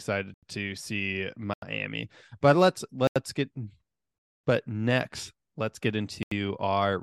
excited to see Miami. But let's let's get. But next, let's get into our